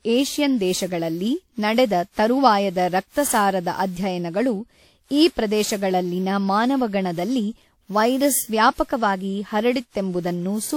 Asian ದೇಶಗಳಲ್ಲಿ ನಡೆದ ತರುವಾಯದ ರಕ್ತಸಾರದ ಅಧ್ಯಯನಗಳು ಈ ಪ್ರದೇಶಗಳಲ್ಲಿನ ಮಾನವಗಣದಲ್ಲಿ ವೈರಸ್ ವ್ಯಾಪಕವಾಗಿ ಹರಡಿತ್ತೆಂಬುದನ್ನು